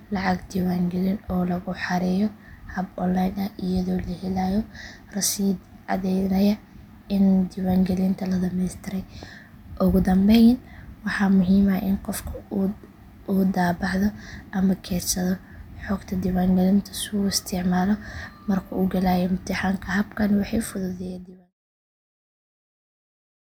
lacag diiwaangelin oo lagu xareeyo hab online ah iyadoo la helayo rasiidh caddaynaya in diiwaangelinta la dhammaystiray. Ugu dambayn waxaa muhiim ah in qofka uu daabacdo ama keydsado xogta diiwaangelinta si uu u isticmaalo marka uu galayo imtixaanka. Habkani wuxuu fududeeyaa diiwaangelinta wuxuuna yareeyaa